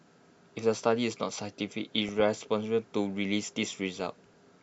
if the study is not scientific irresponsible to release these results